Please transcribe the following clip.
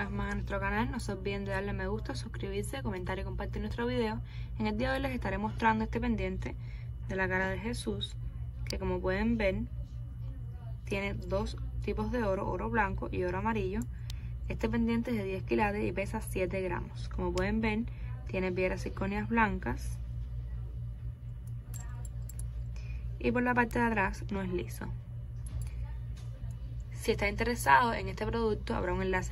vez más a nuestro canal. No se olviden de darle me gusta, suscribirse, comentar y compartir nuestro video. En el día de hoy les estaré mostrando este pendiente de la cara de Jesús, que como pueden ver, tiene dos tipos de oro, oro blanco y oro amarillo. Este pendiente es de 10 quilates y pesa 7 gramos. Como pueden ver, tiene piedras y zirconias blancas. Y por la parte de atrás no es liso. Si está interesado en este producto, habrá un enlace